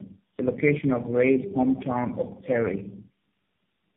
the location of Raye's hometown of Perry.